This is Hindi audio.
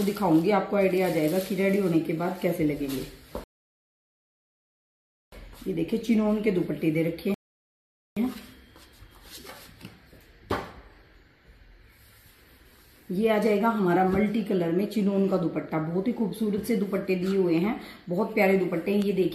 दिखाऊंगी आपको आइडिया आ जाएगा कि रेडी होने के बाद कैसे लगेंगे ये देखिए चिनोन के दुपट्टे दे रखे हैं ये आ जाएगा हमारा मल्टी कलर में चिनोन का दुपट्टा बहुत ही खूबसूरत से दुपट्टे दिए हुए हैं बहुत प्यारे दुपट्टे हैं ये देखिए